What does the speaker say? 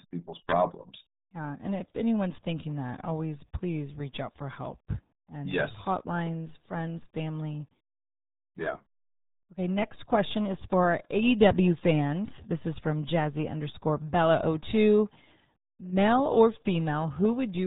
to people's problems. Yeah. And if anyone's thinking that, always please reach out for help. And yes. hotlines, friends, family. Yeah. Okay, next question is for AEW fans. This is from Jazzy underscore Bella02. Male or female, who would you